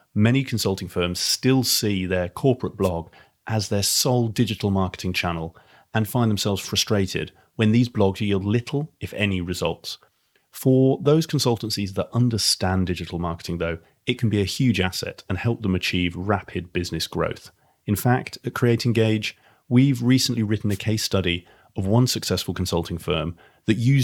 Many consulting firms still see their corporate blog as their sole digital marketing channel and find themselves frustrated when these blogs yield little, if any, results. For those consultancies that understand digital marketing, though, it can be a huge asset and help them achieve rapid business growth. In fact, at Create Engage, we've recently written a case study of one successful consulting firm that used